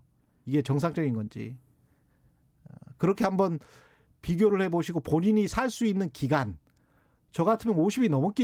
이게 정상적인 건지. 어, 그렇게 한번 비교를 해보시고 본인이 살 수 있는 기간. 저 같으면 50이 넘었기